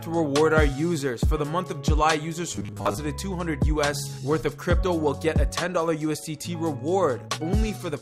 to reward our users. For the month of July, users who deposited 200 US worth of crypto will get a $10 USDT reward only for the